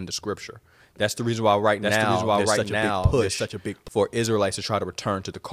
the scripture. That's the reason why, right now, there's such a big push for Israelites to try to return to the